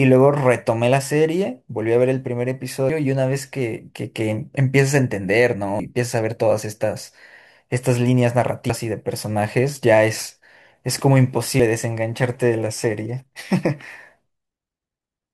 luego retomé la serie, volví a ver el primer episodio y una vez que, que, que em, empiezas a entender, ¿no? Y empiezas a ver todas estas, estas líneas narrativas y de personajes, ya es, es como imposible desengancharte de la serie.